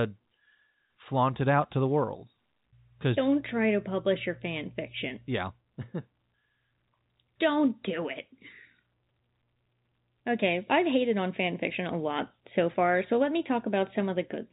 to flaunt it out to the world. Cause don't try to publish your fan fiction. Yeah. Don't do it. Okay, I've hated on fanfiction a lot so far, so let me talk about some of the good